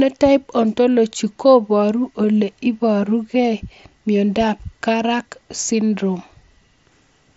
Phenotype ontology koparu ole iparukei miondop Karak syndrome